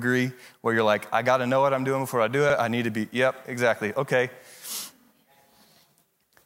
degree, where you're like, I gotta know what I'm doing before I do it. I need to be, yep, exactly, okay.